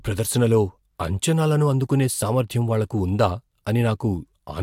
ప్రదర్శనలో అంచనాలను అందుకునే సామర్థ్యం వాళ్లకు ఉందా అని నాకు